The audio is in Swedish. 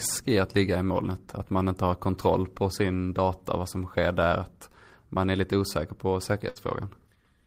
risk i att ligga i molnet? Att man inte har kontroll på sin data, vad som sker där? Att man är lite osäker på säkerhetsfrågan?